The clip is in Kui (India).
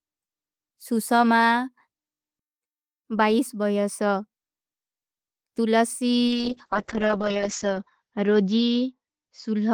ସୁସମା ବାଈସ ବଯାଂସଃ ତୁଲଶୀ ଅଥରା ବଯାଂସଃ ରୋଜୀ ସୁଲହ